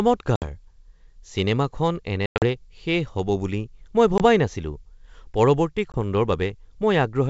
চমৎকাৰ! চিনেমাখন এনেদৰে শেষ হ’ব বুলি মই ভবাই নাছিলো। পৰৱৰ্তী খণ্ডৰ বাবে মই আগ্ৰহেৰে